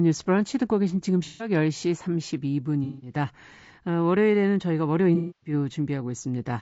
뉴스 브런치 듣고 계신 지금 10시 32분입니다. 어, 월요일에는 저희가 월요 인터뷰 준비하고 있습니다.